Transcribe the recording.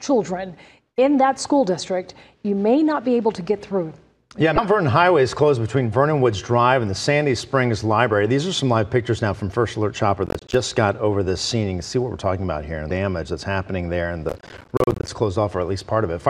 children in that school district, you may not be able to get through yeah, Mount Vernon Highway is closed between Vernon Woods Drive and the Sandy Springs Library. These are some live pictures now from First Alert Chopper that's just got over this scene. You can see what we're talking about here and damage that's happening there and the road that's closed off, or at least part of it.